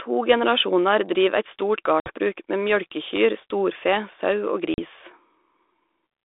To generasjonar driv eit stort gardsbruk med mjølkekyr, storfe, sau og gris.